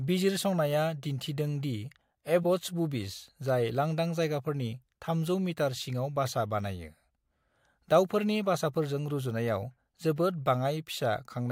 बिजिरसंनाया दिन्थिदों दि एबट्स बुबीज, जाय लांदां जायगाफोरनि 300 मिटार सिङाव बासा बानायो, दावफोरनि बासाफोरजों रुजुनायाव जोबोद बाङाय फिसा